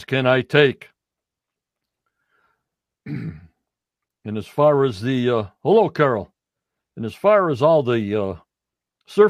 can I take? and as far as the uh, hello, Carol, and as far as all the uh, surface